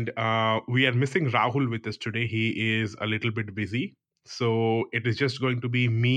uh, we are missing Rahul with us today. He is a little bit busy. So it is just going to be me,